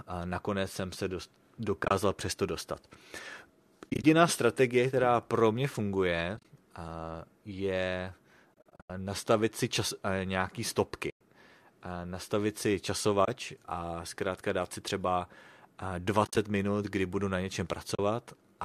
uh, nakonec jsem se dost, dokázal přesto dostat. Jediná strategie, která pro mě funguje, je nastavit si čas, nějaký stopky, nastavit si časovač a zkrátka dát si třeba 20 minut, kdy budu na něčem pracovat